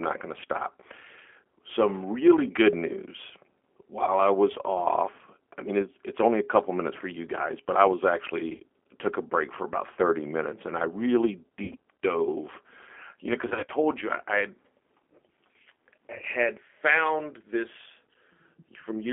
not going to stop some really good news while I was off. I mean, it's, it's only a couple minutes for you guys, but I was actually took a break for about 30 minutes and I really deep dove, you know, because I told you I, I, had, I had found this from